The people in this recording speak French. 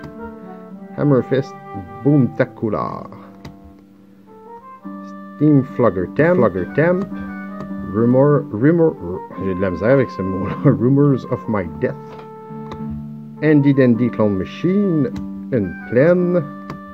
Hammerfest Boom Tacular, Steam Flogger Temp, Rumor, Rumor, j'ai de la misère avec ce mot là Rumors of My Death, Andy Dandy Clone Machine, une plaine,